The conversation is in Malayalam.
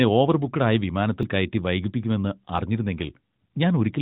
ഓവർബുക്ഡ് ആയ വിമാനത്തിൽ കയറ്റി വൈകിപ്പിക്കുമെന്ന് അറിഞ്ഞിരുന്നെങ്കിൽ ഞാൻ ഒരിക്കലും